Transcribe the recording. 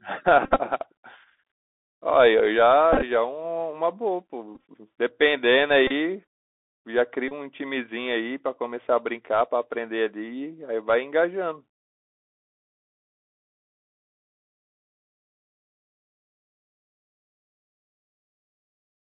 Aí, ó, já, já é um- uma boa, pô. Dependendo aí, já cria um timezinho aí pra começar a brincar, pra aprender ali, aí vai engajando.